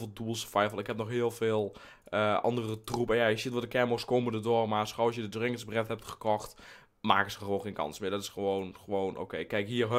veel Dual Survival. Ik heb nog heel veel eh, andere troepen. Ja, je ziet wat de camo's komen erdoor. Maar als je de Drinkersbread hebt gekocht maken ze gewoon geen kans meer. Dat is gewoon, gewoon oké. Kijk, hier